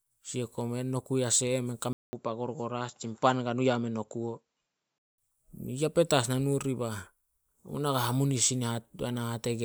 siek omen, nokui as eh mei kame puh pan gorgoras, tsipan ka nu yamen o kuo. "Ya petas na nu ribah." Be na hate gue